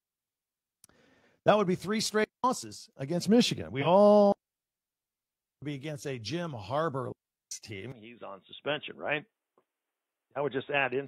that would be three straight losses against Michigan. We all be against a Jim Harbaugh-less team. He's on suspension, right? That would just add